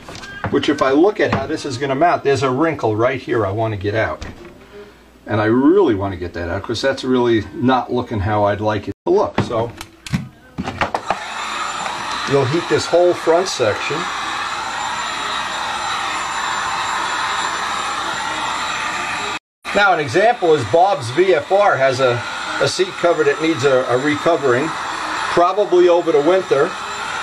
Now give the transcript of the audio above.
which if I look at how this is going to mount, there's a wrinkle right here I want to get out. And I really want to get that out because that's really not looking how I'd like look. So you'll heat this whole front section. Now an example is Bob's VFR has a, a seat cover that needs a, a recovering, probably over the winter.